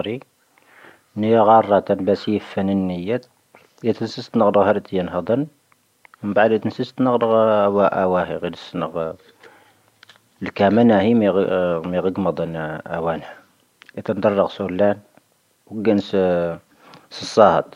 ⵏⵉⵢⴰⴳⴰⵔⴰ ⵜⴰⵏ ⴱⴰⵙⵉⴼ ⴼⵉⵏⵏⵉⵏⵢⴰⴷ. ⵉⵜⴰ ⵏⴻⵙⴰⵙ ⵏⴳⴰⴷⴰⵀⴰⵔⵉⵜ ⵢⴰⴷⴰⴳ. ⵏⴱⴰⴰⴷⵉⵜ ⵏⴻⵙⴰⵙ ⵏⴳⴰⴷⴰⵀⴰⵡⴰⵀⴻⴳ. ⵍⴽⴰⵎⴰⵏⴰⵀⵉ ⵎⴻⵢⴰⴳⴳⵎⴰⴷⴰⵏ ⴰⵡⴰⵏⴰ. ⵉⵜⴰ ⵏⴷⴰⵔⴰⵇⵙoⵍⴰ. ⴳⵓⴷⴰⵏⵙ ⵙⴰⵙⴰⴷ.